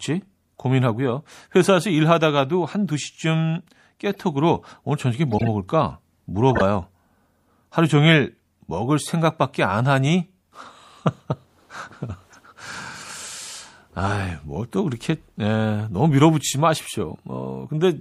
먹지? 고민하고요. 회사에서 일하다가도 한 2시쯤 깨톡으로 오늘 점심에 뭐 먹을까? 물어봐요. 하루 종일 먹을 생각밖에 안 하니? 아이, 뭘 또 그렇게, 예, 너무 밀어붙이지 마십시오. 어, 근데